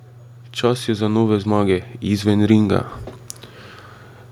Čas je za nove zmage, izven ringa ...